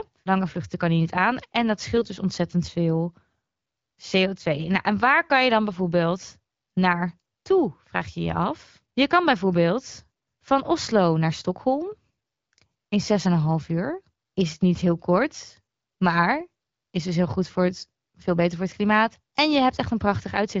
Lange vluchten kan hij niet aan. En dat scheelt dus ontzettend veel CO2. Nou, en waar kan je dan bijvoorbeeld naartoe, vraag je je af. Je kan bijvoorbeeld van Oslo naar Stockholm in 6,5 uur. Is het niet heel kort, maar is dus heel goed voor het, veel beter voor het klimaat. En je hebt echt een prachtig uitzicht